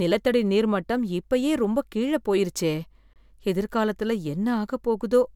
நிலத்தடி நீர் மட்டம் இப்பயே ரொம்ப கீழ போயிருச்சே, எதிர்காலத்துல என்ன ஆக போகுதோ?